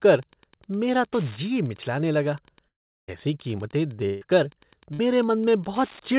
मेरा तो जी मिचलाने लगा। ऐसी कीमतें देखकर मेरे मन में बहुत चिढ़